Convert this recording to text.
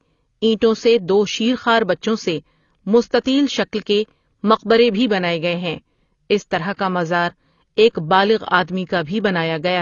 اینٹوں سے دو شیر خوار بچوں سے مستطیل شکل کے مقبرے بھی بنائے گئے ہیں اس طرح کا مزار ایک بالغ آدمی کا بھی بنایا گیا